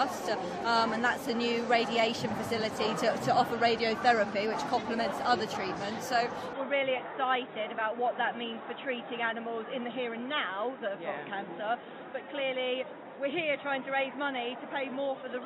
Trust, um, and that's a new radiation facility to, to offer radiotherapy, which complements other treatments. So we're really excited about what that means for treating animals in the here and now that have yeah. got cancer, but clearly we're here trying to raise money to pay more for the